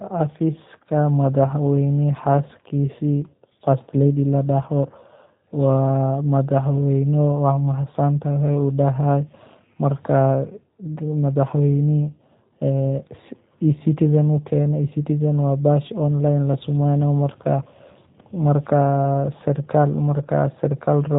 xafika madaxwayna xaskisi fast lady ladaho, wa madaxwaynaho wad mahadsantahay udahay marka madaxwaynihi ecitizen ayu kaani citizen wa baxasha online la samayo marka marka sarkal